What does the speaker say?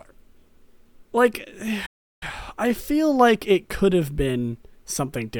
like I feel like it could have been something